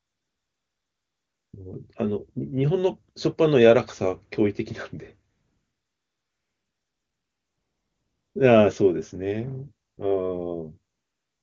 もうあの、に日本の食パンの柔らかさは驚異的なんで。ああ、そうですね。うん。